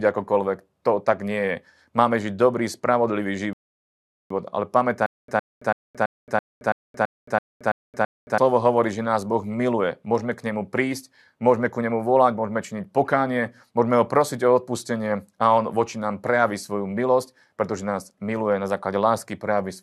akokoľvek. To tak nie je. Máme žiť dobrý, spravodlivý život, ale pamätajme, slovo hovorí, že nás Boh miluje. Môžeme k nemu prísť, môžeme ku nemu volať, môžeme činiť pokánie, môžeme ho prosiť o odpustenie a on voči nám prejaví svoju milosť, pretože nás miluje na základe lásky, prejaví